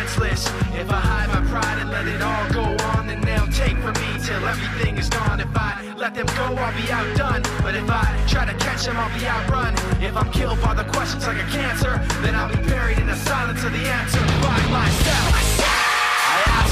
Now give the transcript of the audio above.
let them go, I'll be outdone. But if I